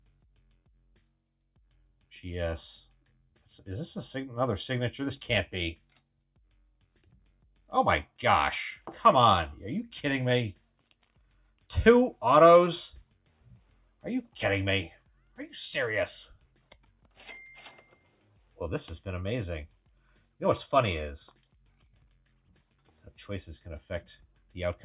GS. Is this a sig another signature? This can't be. Oh my gosh. Come on. Are you kidding me? Two autos? Are you kidding me? Are you serious? Well, this has been amazing. You know what's funny is how choices can affect the outcomes.